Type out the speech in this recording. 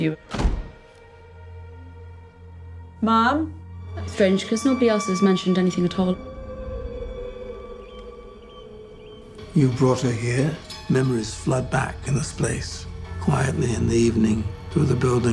you. Mom? strange, because nobody else has mentioned anything at all. You brought her here. Memories flood back in this place, quietly in the evening, through the building